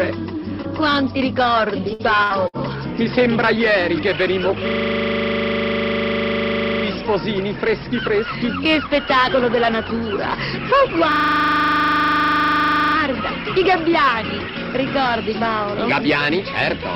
Quanti ricordi, Paolo! Mi sembra ieri che venimo qui sposini freschi freschi. Che spettacolo della natura! Oh, guarda, i gabbiani! Ricordi, Paolo? I gabbiani, certo.